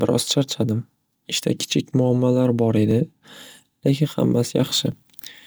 biroz charchadim ishda kichik muammolar bor edi lekin hammasi yaxshi